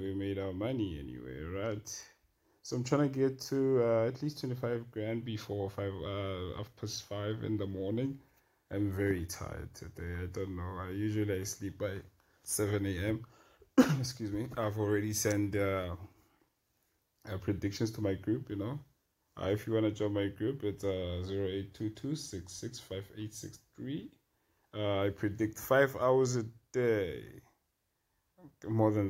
We made our money anyway, right? So I'm trying to get to uh, at least 25 grand before 5, uh, half past 5 in the morning. I'm very tired today. I don't know. I usually I sleep by 7 a.m. Excuse me. I've already sent uh, uh, predictions to my group, you know. Uh, if you want to join my group, it's uh, 0822 uh, I predict five hours a day. More than